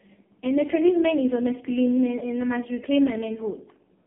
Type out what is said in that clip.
an attractive man is a masculine man and my must reclaim my manhood